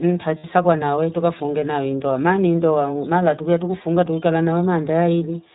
untachisawa tukafunge nawe ndoa manindoa mala tukikelitufunga tulikala na mandaili